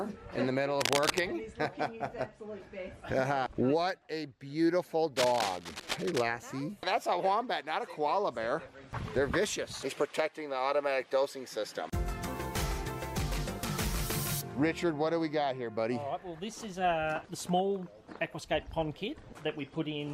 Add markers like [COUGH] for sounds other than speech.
in the middle of working? he's looking his absolute best. [LAUGHS] Uh-huh. What a beautiful dog. Hey, Lassie. That's a wombat, not a koala bear. They're vicious. He's protecting the automatic dosing system. Richard, what do we got here, buddy? All right, well, this is uh, the small aquascape pond kit that we put in